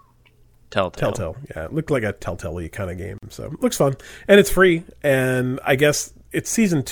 Telltale. Telltale. Yeah, it looked like a Telltale kind of game. So looks fun, and it's free. And I guess it's season